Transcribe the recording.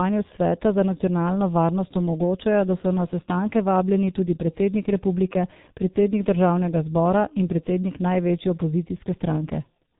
Sveta za nacionalno varnost omogočajo, da so na sestanke vabljeni tudi predsednik republike, predsednik državnega zbora in predsednik največje opozicijske stranke.